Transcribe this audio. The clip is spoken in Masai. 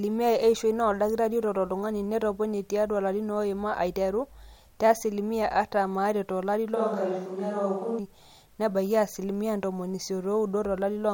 asilimia eishoi naa oldakitari oret oltung'ani netopone tiatua larin oima ateru te asilimia artam aare tolari loonkalifuni are ookuni nebaiki asilimia ntomoni isiet ooudo tolari